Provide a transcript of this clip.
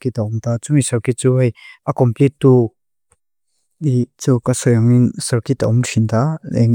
aum ta. Tsunmi circuit tsú hei akon pitu tsú kasayangin circuit aum sin ta.